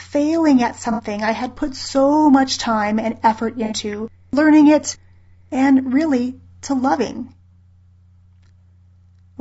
failing at something I had put so much time and effort into, learning it, and really to loving.